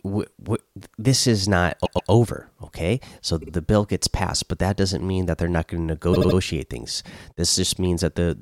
we, we, this is not over. Okay, so the bill gets passed, but that doesn't mean that they're not going to negotiate things. This just means that the,